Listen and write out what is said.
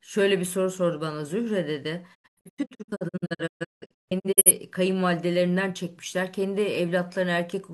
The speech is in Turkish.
Şöyle bir soru sordu bana Zühre dedi. Bütün Türk kadınları kendi kayınvalidelerinden çekmişler. Kendi evlatlarını erkek